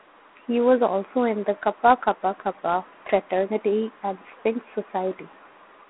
He was also in the Kappa Kappa Kappa fraternity and Sphinx Society.